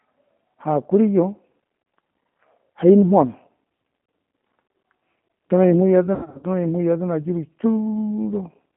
hakuriyo hai muhuwan dənai muhu yedna dənai muhu yedna juru sur